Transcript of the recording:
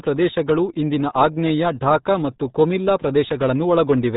ಪ್ರದೇಶಗಳು ಇಂದಿನ ಆಗ್ನೇಯ ಢಾಕಾ ಮತ್ತು ಕೊಮಿಲ್ಲಾ ಪ್ರದೇಶಗಳನ್ನು ಒಳಗೊಂಡಿವೆ.